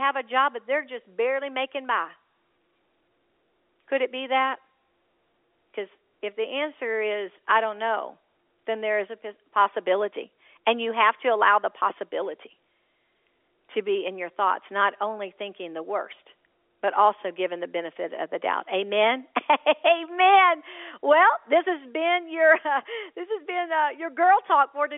have a job, but they're just barely making by. Could it be that? Because if the answer is, I don't know, then there is a possibility. And you have to allow the possibility to be in your thoughts, not only thinking the worst, but also given the benefit of the doubt. Amen. Amen. Well, this has been your uh, this has been uh, your girl talk for